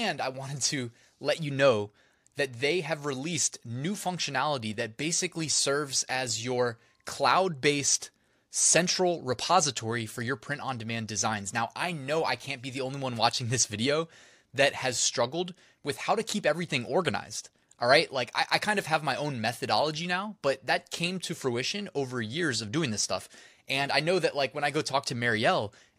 And I wanted to let you know that they have released new functionality that basically serves as your cloud based central repository for your print on demand designs. Now, I know I can't be the only one watching this video that has struggled with how to keep everything organized. All right. Like I, I kind of have my own methodology now, but that came to fruition over years of doing this stuff. And I know that like when I go talk to Marielle